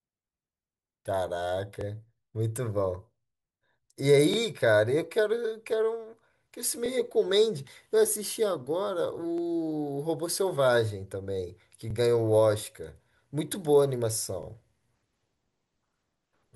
Caraca, muito bom. E aí, cara, eu quero, eu quero um- que você me recomende. Eu assisti agora o Robô Selvagem também, que ganhou o Oscar. Muito boa a animação.